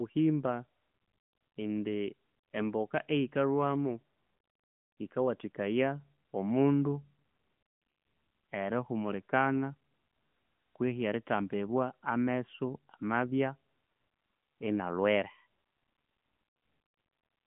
obuhimba indi emboka eyikalhwamo, yikawathikaya omundu erihumulikana kwehi erithambibwa amesu amabya inia lhwere.